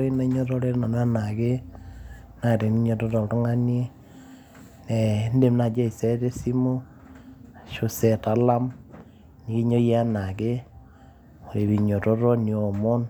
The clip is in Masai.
nainyiototore nanu enaake naa eninyiototo oltung'ani ee iindim naaji ake aiseeta esimu ashu iset alarm nikinyioyie enaake, ore pee inyiototo niomon,